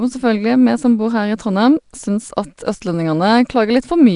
om selvfølgelig vi som bor her i Trondheim syns at østlendingene klager litt for mye.